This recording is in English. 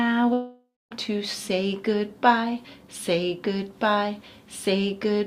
Now to say goodbye, say goodbye, say